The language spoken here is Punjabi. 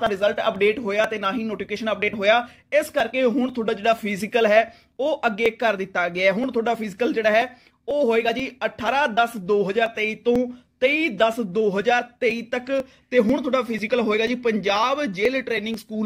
ਤਾਂ ਰਿਜ਼ਲਟ ਅਪਡੇਟ ਹੋਇਆ ਤੇ ਨਾ ਹੀ ਨੋਟੀਫਿਕੇਸ਼ਨ ਅਪਡੇਟ ਹੋਇਆ ਇਸ ਕਰਕੇ ਹੁਣ ਤੁਹਾਡਾ ਜਿਹੜਾ ਫਿਜ਼ੀਕਲ ਹੈ ਉਹ ਅੱਗੇ ਕਰ ਦਿੱਤਾ ਗਿਆ ਹੁਣ ਤੁਹਾਡਾ ਫਿਜ਼ੀਕਲ ਜਿਹੜਾ ਹੈ ਉਹ ਹੋਏਗਾ ਜੀ 18 10 2023 ਤੋਂ 23 10 2023 ਤੱਕ ਤੇ ਹੁਣ ਤੁਹਾਡਾ ਫਿਜ਼ੀਕਲ ਹੋਏਗਾ ਜੀ ਪੰਜਾਬ ਜੇਲ ਟ੍ਰੇਨਿੰਗ ਸਕੂਲ